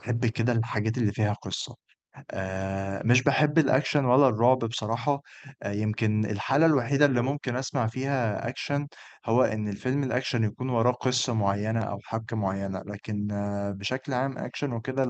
بحب كده الحاجات اللي فيها قصة آه، مش بحب الأكشن ولا الرعب بصراحة آه، يمكن الحالة الوحيدة اللي ممكن أسمع فيها أكشن هو إن الفيلم الأكشن يكون وراه قصة معينة أو حبكة معينة لكن آه، بشكل عام أكشن وكده